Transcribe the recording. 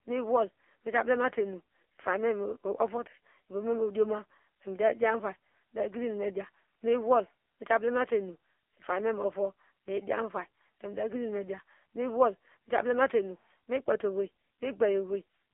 Miwol mita blemate enu ifainy me ovote ivom me modioma medre dian mu ovai meta gidi inum nu me me diya miwol mita blemate enu ifany me movowo mita dian mu ovai meta gidi inum nu meme diya miwol meblema te enn mikpete owei me bo wei